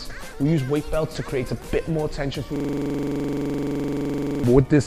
We use weight belts to create a bit more tension through with this